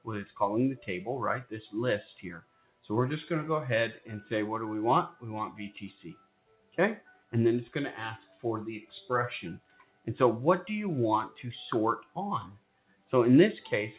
Well, it's calling the table, right? This list here. So we're just going to go ahead and say, what do we want? We want VTC, okay? And then it's going to ask for the expression. And so what do you want to sort on? So in this case,